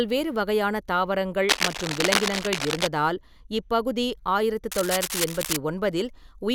பல்வேறு வகையான தாவரங்கள் மற்றும் விலங்கினங்கள் இருந்ததால் இப்பகுதி ஆயிரத்து தொள்ளாயிரத்து எண்பத்தி ஒன்பதில்